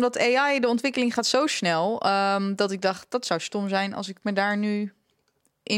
omdat AI, de ontwikkeling gaat zo snel. Ehm, dat ik dacht, dat zou stom zijn als ik me daar nu in